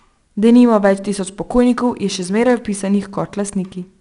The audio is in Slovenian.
Denimo več tisoč pokojnikov je še zmeraj vpisanih kot lastniki.